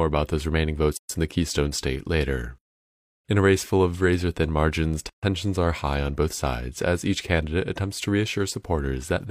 about those remaining votes in the Keystone State later. In a race full of razor thin margins, tensions are high on both sides as each candidate attempts to reassure supporters that